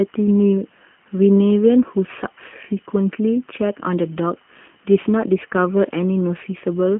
who subsequently checked on the dog diss not discover any noticeable